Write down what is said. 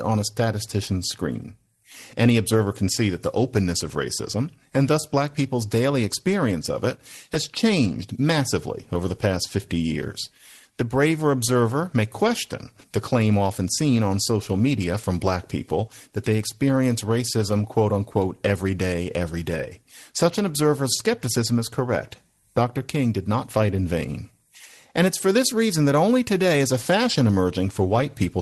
on a statistician's screen. Any observer can see that the openness of racism, and thus black people's daily experience of it, has changed massively over the past 50 years. The braver observer may question the claim often seen on social media from black people that they experience racism, quote unquote, every day, every day. Such an observer's skepticism is correct. Dr. King did not fight in vain. And it's for this reason that only today is a fashion emerging for white people